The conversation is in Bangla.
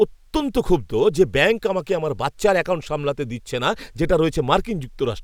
অত্যন্ত ক্ষুব্ধ যে ব্যাংক আমাকে আমার বাচ্চার অ্যাকাউন্ট সামলাতে দিচ্ছে না যেটা রয়েছে মার্কিন যুক্তরাষ্ট্রে।